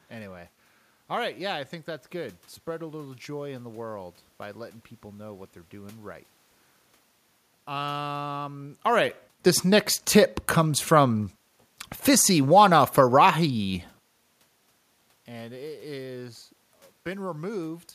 anyway. All right. Yeah, I think that's good. Spread a little joy in the world by letting people know what they're doing right. Um, all right. This next tip comes from Fisiwana Farahi. And it is been removed.